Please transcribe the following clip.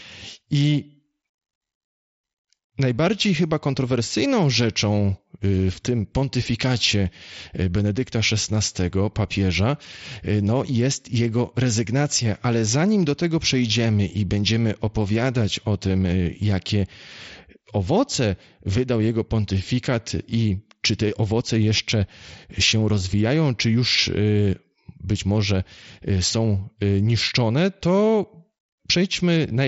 I Najbardziej chyba kontrowersyjną rzeczą y, w tym pontyfikacie y, Benedykta XVI, papieża, y, no jest jego rezygnacja, ale zanim do tego przejdziemy i będziemy opowiadać o tym, jakie owoce wydał jego pontyfikat i czy te owoce jeszcze się rozwijają, czy już być może są niszczone, to przejdźmy